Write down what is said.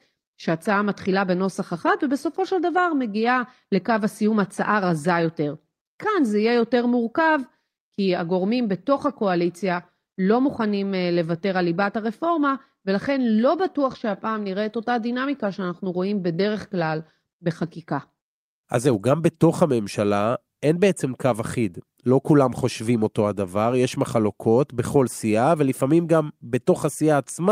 שהצעה מתחילה בנוסח אחת, ובסופו של דבר מגיעה לקו הסיום הצעה רזה יותר. כאן זה יהיה יותר מורכב, כי הגורמים בתוך הקואליציה לא מוכנים אה, לוותר על ליבת הרפורמה, ולכן לא בטוח שהפעם נראה את אותה דינמיקה שאנחנו רואים בדרך כלל בחקיקה. אז זהו, גם בתוך הממשלה אין בעצם קו אחיד. לא כולם חושבים אותו הדבר, יש מחלוקות בכל סיעה, ולפעמים גם בתוך הסיעה עצמה,